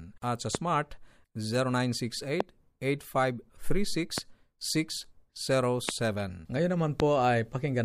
at sa Smart 0968 8536 607 Ngayon naman po ay pakinggan